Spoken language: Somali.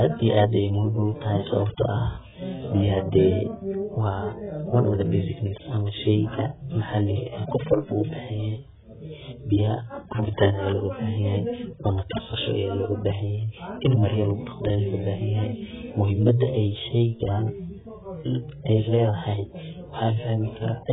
aad iyo aad ayay muhiim u tahay sawabto ah biyo hade waa one of the basic things ama shayga qof waliba u bahanyahay biyaha cabitan aya loga bahanyahay, cuno karsasho aya looga bahanyahay, in maryo lagu daqdo aya looga bahanyahay muhiimada ay shaygan ay leedahay waxaa fahmi kara